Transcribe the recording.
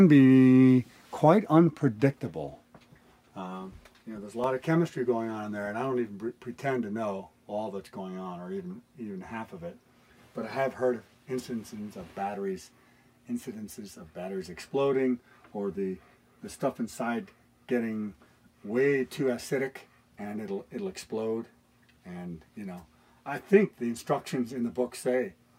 be quite unpredictable. Um, you know, there's a lot of chemistry going on in there, and I don't even pre pretend to know all that's going on or even, even half of it. But I have heard Incidents of batteries, incidences of batteries exploding or the, the stuff inside getting way too acidic and it'll, it'll explode. And, you know, I think the instructions in the book say